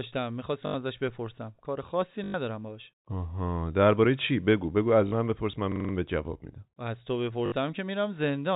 داشتم میخواستم ازش بپرسم کار خاصی ندارم باش آها درباره چی بگو بگو از من بپرس من به جواب میدم از تو بپرسم که میرم زندان